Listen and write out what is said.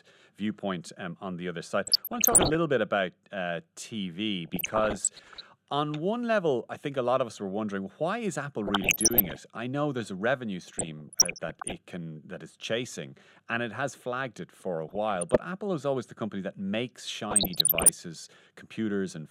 viewpoint um, on the other side. I want to talk a little bit about uh, TV because on one level, I think a lot of us were wondering why is Apple really doing it? I know there's a revenue stream uh, that it can that is chasing and it has flagged it for a while, but Apple is always the company that makes shiny devices, computers and